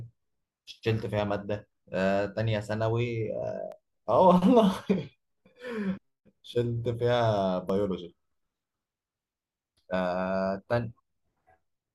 شلت فيها ماده آه، تانية ثانوي اه والله شلت فيها بيولوجي آه تاني